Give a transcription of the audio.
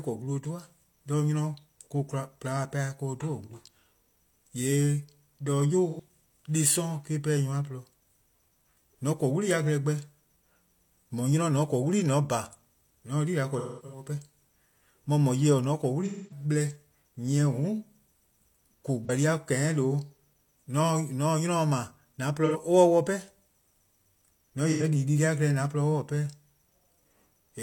glu 'dhu :da, 'de 'nynor-' 'de :poeluh-a dih 'pehn-eh 'dhju-dih-eh: glu. :yee' 'de 'yu-'. Deh+ 'sororn' me-: pehn-dih nyor-a :porluh-dih. :mor :on 'ble 'wlii-a klehkpeh, :mor 'nynor :mor :on 'wlii :on bhan, :mor :on se yibeor 'ble 'an-a' :porluh :se-' dih 'pehn. Neh :mor nyor-kpalu :mor :on 'ble blor nyieh, :mm', :koo: :gbalie:+-a :kehehn' :due' :mor :on se 'nynor 'ble :an-a' :porluh se-dih 'pehn. :an di dii-deh+-a klehkpeh :an :porluh-a 'pehn-dih.